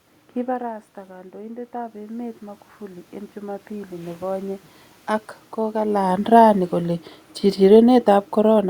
Kibarasta kandoindetab emet Magufuli en chumabili nikonye ak kokalaan raani kole chirchirenetab corona